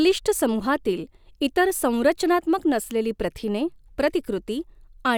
क्लिष्ट समूहातील इतर संरचनात्मक नसलेली प्रथिने, प्रतिकृती